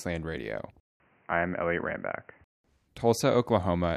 Land Radio. I'm Elliot Rambach. Tulsa, Oklahoma